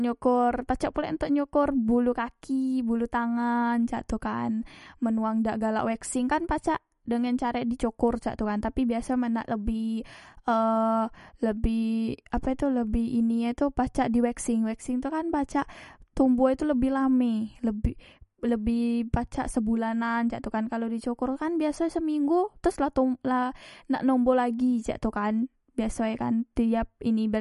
nyokor bule kaki bulu tangan cak tu kan men wang dak galak waxing kan pacak dengen carek di cokor cak tu kan tapi biaso men nak lebih e lebih ape tu lebih ini e tu pacak di waxing waxing tu kan pacak tumbuhe tu lebih lame lebi lebih pacak sebulanan cak tu kan kalo di cokor kan biasoe seminggu teros la tom la nak nombo lagi cek tu kan biaso e kan tiap ini